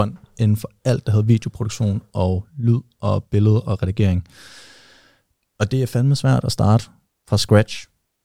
grøn inden for alt, der hedder videoproduktion og lyd og billede og redigering. Og det er fandme svært at starte fra scratch.